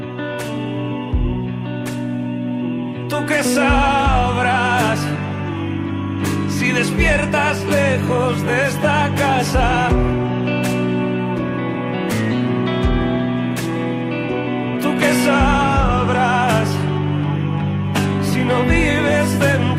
que sabrás si despiertas lejos de esta casa. Tú que sabrás si no vives dentro